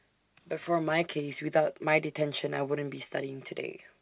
but for my case without my detention I wouldn't be studying today